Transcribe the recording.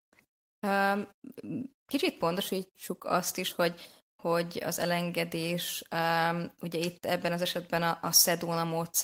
kicsit pontosítsuk azt is, hogy hogy az elengedés, ugye itt ebben az esetben a, a Sedona módszerről